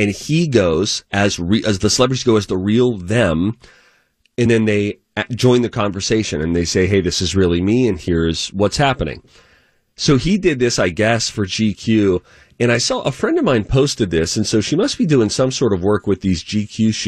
And he goes as re- as the celebrities go as the real them and then they join the conversation and they say, "Hey, this is really me and here's what's happening." So he did this I guess for GQ and I saw a friend of mine posted this, and so she must be doing some sort of work with these GQ